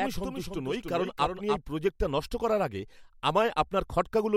একদমই সন্তুষ্ট নই কারণ আপনি এই প্রোজেক্টটা নষ্ট করার আগে আমায় আপনার খটকাগুলো